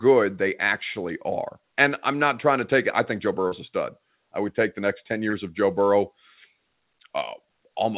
good they actually are. And I'm not trying to take it. I think Joe Burrow's a stud. I would take the next 10 years of Joe Burrow uh, almost